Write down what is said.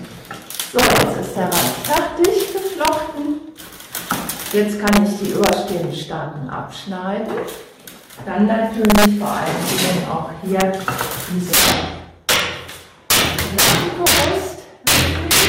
So, jetzt ist der Rand fertig geflochten. Jetzt kann ich die überstehenden Starken abschneiden. Dann natürlich vor allen Dingen auch hier diese Brust